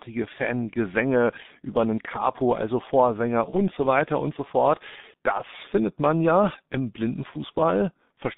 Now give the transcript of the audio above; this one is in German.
Fangesänge, über einen Capo, also Vorsänger und so weiter und so fort. Das findet man ja im blinden Fußball